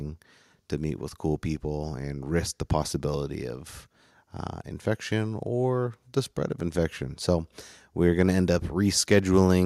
to meet with cool people and risk the possibility of uh, infection or the spread of infection. So we're going to end up rescheduling